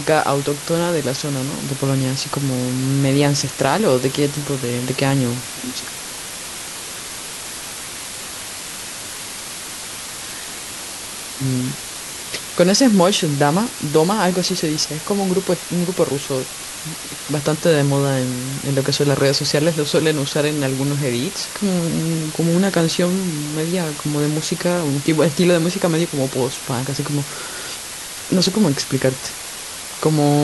autóctona de la zona, ¿no? De Polonia, así como media ancestral o de qué tipo de, de qué año la música. Mm. Con ese Mosh Dama? Doma, algo así se dice. Es como un grupo, un grupo ruso bastante de moda en, en lo que son las redes sociales. Lo suelen usar en algunos edits. Es como, un- como una canción media, como de música, un tipo, estilo de música medio como post-punk, así como, no sé cómo explicarte. Como